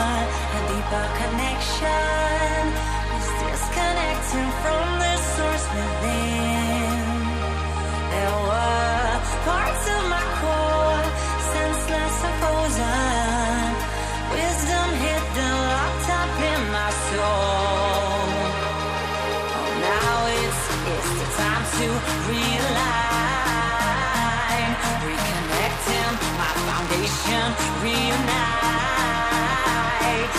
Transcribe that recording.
the connection is disconnecting from the source within. There were parts of my core, senseless frozen. Wisdom hidden, locked up in my soul. Oh, now it's, it's the time to realize reconnecting, my foundation reunite.